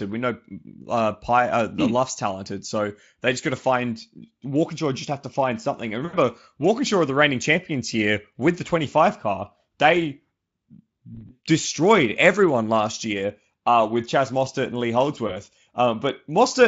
We know uh, Pi, uh, the mm. Luff's talented. So they just got to find Walkinshaw. Just have to find something. And remember, Walkinshaw are the reigning champions here with the twenty five car. They destroyed everyone last year uh, with Chaz Mostert and Lee Holdsworth. Uh, but Mostert